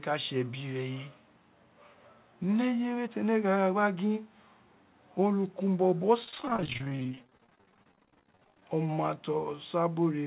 ka tse ebi ireye ni eye we tene gha me ta gba gin olukan bobo san san ti oma ti osa biri